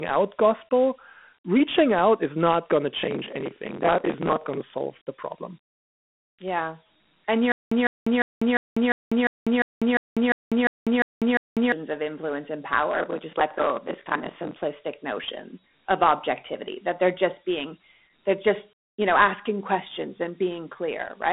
out gospel reaching out is not going to change anything. That is not going to solve the problem. Yeah. And you're positions of influence and power would just let go of this kind of simplistic notion of objectivity, that they're just being, they're just, you know, asking questions and being clear,